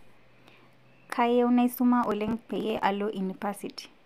Kayieu naisoma oleng payie alo inipasiti